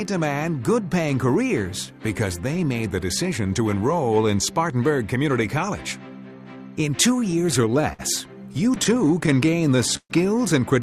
high-demand, good-paying careers because they made the decision to enroll in Spartanburg Community College. In two years or less, you too can gain the skills and